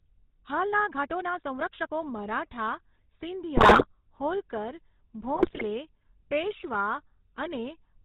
હાલના ઘાટોના સંરક્ષકો મરાઠા, સિંધિયા, હોલકર, ભોંસલે, પેશવા અને